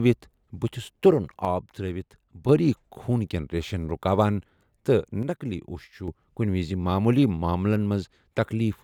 بٔتھِس تُرُن آب ترٲوِتھ بٲریك خوُن كین ریشن رٗكاوان ، تہٕ نَقلی اوٚش چھُ کُنہِ وِزِ معموٗلی معاملَن منٛز تکلیف